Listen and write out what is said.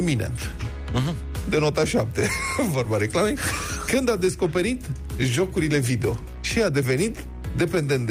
eminent. Uh-huh. De nota 7, vorba reclamei, când a descoperit jocurile video și a devenit dependent de